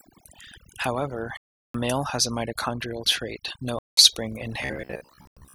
However, male has a mitochondrial trait, no offspring inherit it.